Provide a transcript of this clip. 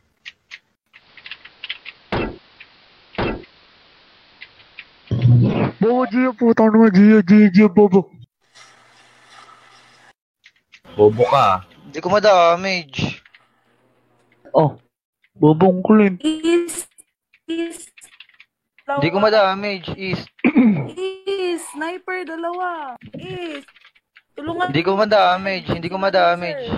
Bobo, Gio, putang dia Bobo ka. Hindi ko ma-damage. Oh. Bobong ko East. East. Hindi ko ma-damage. East. East. Sniper, dalawa. East. Tulungan. Hindi ko ma-damage. Hindi ko ma-damage.